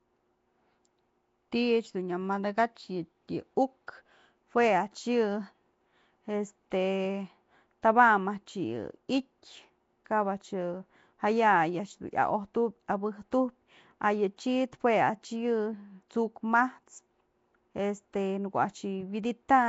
Ti'i a'ax dun nyë mëdakatyë yë uk jue a'ax yë este, taba'am a'ax yë i'ityë kap a'ax yë, jaya'ay a'ax dun ya'ojtujpyë yabëjtujë a yë chid jue a'ax yë t'suk mat'spë este, në ko'oa'ax yë wi'iditanyë